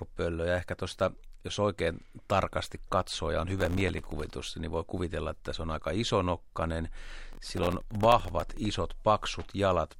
viirupöllö ja ehkä tuosta, jos oikein tarkasti katsoo ja on hyvä mielikuvitus, niin voi kuvitella, että se on aika isonokkainen. Sillä on vahvat, isot, paksut jalat,